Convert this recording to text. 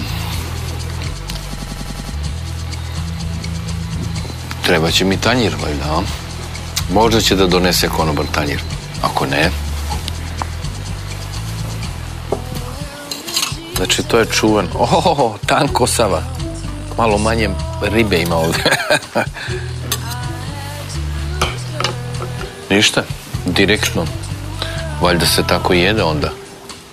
Treba će mi tanjir, valjda. Možda će da donese konobar tanjir. Ako ne... Znači, to je čuven. Oho, tanko sava. Malo manje ribe ima ovde. Ništa, direktno. Valjda se tako jede onda.